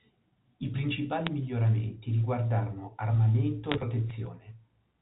I principali miglioramenti riguardarono armamento e protezione.